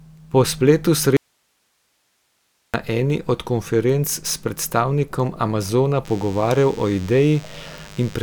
Po spletu srečnih na eni od konferenc s predstavnikom Amazona pogovarjal o ideji in